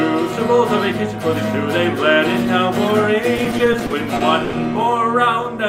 goals of vacation for the shoe they in down for ages. Win one more round